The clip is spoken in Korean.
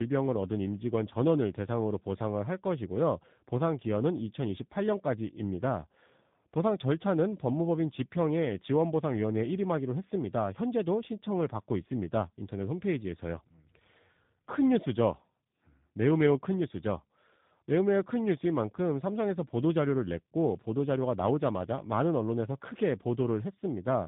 질병을 얻은 임직원 전원을 대상으로 보상을 할 것이고요. 보상 기한은 2028년까지입니다. 보상 절차는 법무법인 지평의 지원보상위원회에 일임하기로 했습니다. 현재도 신청을 받고 있습니다. 인터넷 홈페이지에서요. 큰 뉴스죠. 매우 매우 큰 뉴스죠. 매우 매우 큰 뉴스인 만큼 삼성에서 보도자료를 냈고 보도자료가 나오자마자 많은 언론에서 크게 보도를 했습니다.